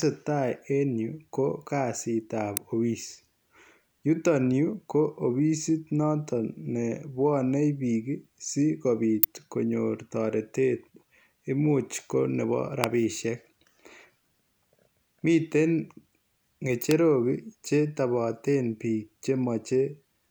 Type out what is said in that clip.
tesetai en Yuu ko kazit ab [office] yutoon Yuu ii ko offisiit noton ne bwane biik ii sikobiit konyoor taretet imuuch ko nebo rapisheek miten ngecherook che tabateen biik che machei